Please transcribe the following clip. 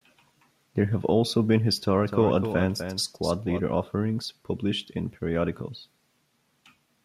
There have also been Historical Advanced Squad Leader offerings published in periodicals.